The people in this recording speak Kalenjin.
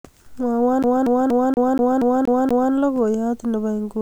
mwowon logoyot nebo inguni